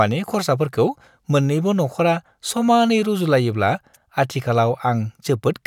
खरसाफोरखौ मोन्नैबो नख'रा समानै रुजुनलायोब्ला आथिखालाव आं जोबोद